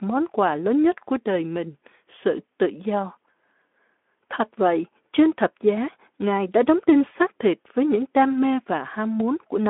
món quà lớn nhất của đời mình, sự tự do. Thật vậy, trên thập giá, Ngài đã đóng đinh xác thịt với những đam mê và ham muốn của